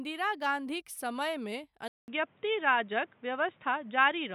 इन्दिरा गाँधीक समयमे अनुज्ञप्ति राजक व्यवस्था जारी